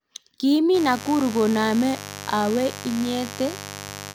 kiimi Nakuru koname awe inyete?